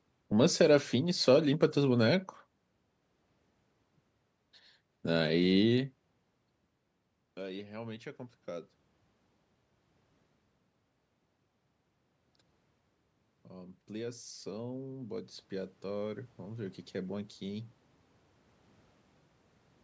Uma Serafine só limpa teus bonecos? Aí, aí realmente é complicado. Ampliação, bode expiatório. Vamos ver o que que é bom aqui, hein?